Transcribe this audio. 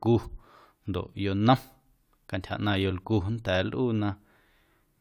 ndoꞌ yonom cantyja ꞌnaaⁿ yolcu nnda̱a̱ nlꞌuu na